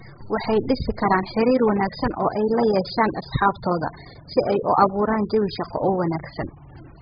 waxay dhisi karaan xiriir wanaagsan oo ay la yeeshaan asxaabtooda, si ay u abuuraan jawi shaqo oo wanaagsan.